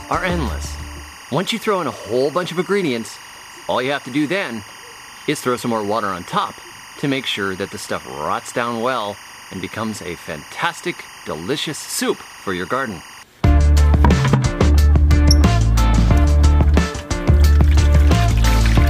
are endless. Once you throw in a whole bunch of ingredients, all you have to do then is throw some more water on top to make sure that the stuff rots down well and becomes a fantastic, delicious soup for your garden.